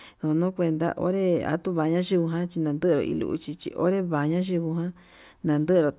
yuno kuenta onre danduu ndavaña yinguka undandengu vee luchi onre bvaña'a yenguo, kuan ndandero